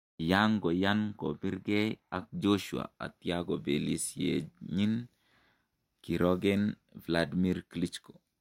Kiyanko yaan kobiir kee ak Joshua atya kabelisyenyin kirooken Wladmir Klitschko